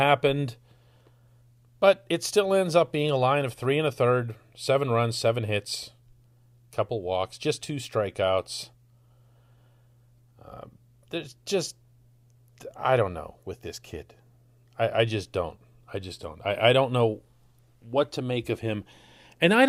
happened. But it still ends up being a line of three and a third, seven runs, seven hits, couple walks, just two strikeouts. Um, there's just, I don't know with this kid. I, I just don't. I just don't. I, I don't know what to make of him. And I